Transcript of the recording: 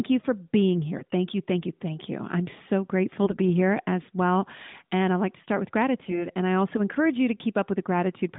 you for being here. Thank you, thank you, thank you. I'm so grateful to be here as well. And I like to start with gratitude. And I also encourage you to keep up with the gratitude